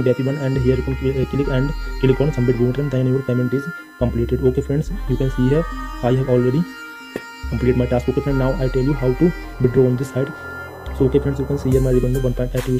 on vip one and here you can cl uh, click and click on submit button then your payment is completed okay friends you can see here i have already complete my task okay friend now i tell you how to withdraw on this side so okay friends you can see here my revenue 1.8